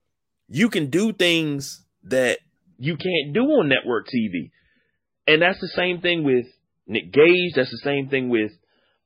you can do things that you can't do on network TV. And that's the same thing with Nick Gage. That's the same thing with